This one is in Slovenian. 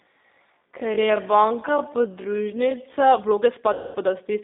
Ker je banka podružnica, vloge spadajo pod avstrijsko